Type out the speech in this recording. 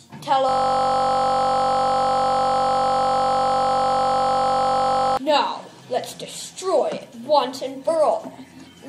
Teleporting, Now, let's destroy once and for all.